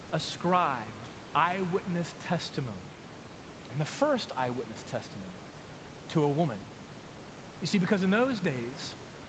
ascribe eyewitness testimony. And the first eyewitness testimony to a woman. You see, because in those days,